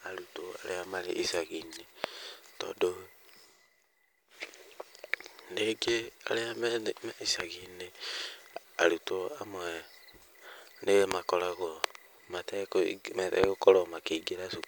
arutwo arĩa marĩ icagi-nĩ, tondũ rĩngĩ arĩa me icagi-inĩ, arutwo amwe ni makoragwo mategũkorwo makĩingĩra